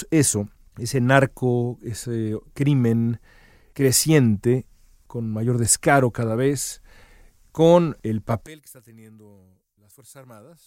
eso, ese narco, ese crimen creciente, con mayor descaro cada vez, con el papel que está teniendo las Fuerzas Armadas,